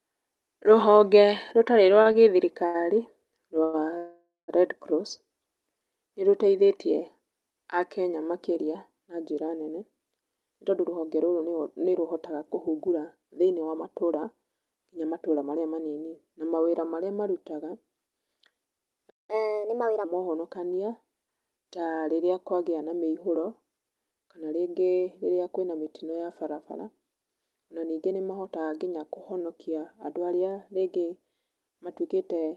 Rũhonge rũtarĩ rwa gĩthirikari rwa Redcross, nĩrũteithĩtie Akenya makĩria na njĩra nene, nĩ tondũ rũhonge rũrũ nĩrũhotaga kũhungura thĩiniĩ wa matũra nginya matũra marĩa manini, na mawĩra marĩa marutaga nĩ mawĩra ma ũhonokania ta rĩrĩa kwagĩa na mĩihũro, kana rĩngĩ rĩrĩa kwĩ na mĩtino ya barabara. Na ningĩ nĩmahotaga nginya kũhonokia andũ arĩa rĩngĩ matuĩkĩte